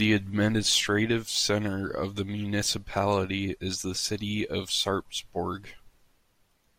The administrative centre of the municipality is the city of Sarpsborg.